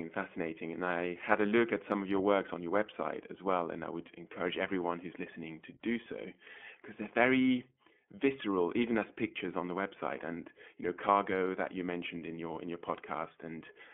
and fascinating. And I had a look at some of your works on your website as well, and I would encourage everyone who's listening to do so because they're very visceral, even as pictures on the website. And you know, cargo that you mentioned in your in your podcast, and